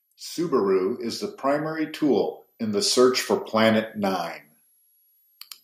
Subaru is the primary tool in the search for Planet Nine.